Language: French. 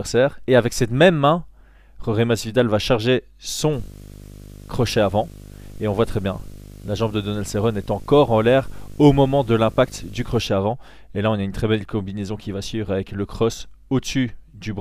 l'adversaire. Et avec cette même main, Roré Masvidal va charger son crochet avant. Et on voit très bien, la jambe de Donald Cerrone est encore en l'air au moment de l'impact du crochet avant. Et là, on a une très belle combinaison qui va suivre avec le cross au-dessus du